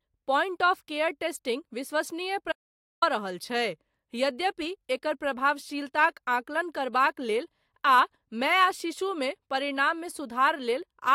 point of care testing विश्वसनीय भऽ रहल छै यद्यपि एकर प्रभावशीलताक आंकलन करबाक लेल आ माय आ शिशु मे परिणाममे सुधार लेल